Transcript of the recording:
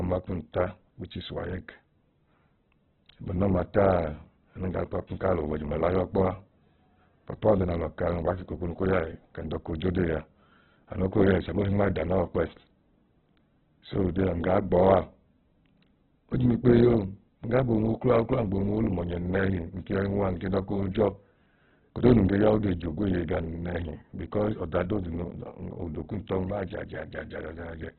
kum ta which is waec. Abun l'ọọma taa anun gaa t'upa kum kaa lọwọjumẹla yọọ kpọọpapa ọda n'alọ kaa ngbẹla k'eko kunu ku ya ẹẹ kan dọkoo j'odee a ano koo yes amoo himmai danọọ okwẹi so odee a nga gbọọa, ojum ikpeyi on ngaa gboo nwu uklọ a uklọ a nga gboo nwua olum ọnyẹ nẹhi, nke yọi nwu a nke dọkoo jọọ ekodoodu nun ge yaa oge j'ogweeye gam nẹhi because ọda doodunu no odo kum tọọ nma ajaa jajajaajẹ.